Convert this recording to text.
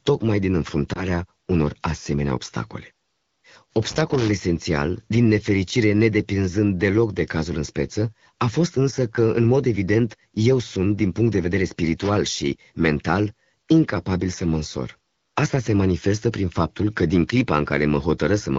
tocmai din înfruntarea unor asemenea obstacole. Obstacolul esențial, din nefericire nedepinzând deloc de cazul în speță, a fost însă că, în mod evident, eu sunt, din punct de vedere spiritual și mental, incapabil să mă însor. Asta se manifestă prin faptul că din clipa în care mă hotără să mă